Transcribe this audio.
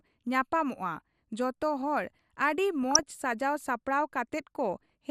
ᱧᱟᱯᱟᱢᱚᱜᱼᱟ ᱡᱚᱛᱚ ᱦᱚᱲ ᱟᱹᱰᱤ ᱢᱚᱸᱡ ᱥᱟᱡᱟᱣ ᱥᱟᱯᱲᱟᱣ ᱠᱟᱛᱮᱫ ᱠᱚ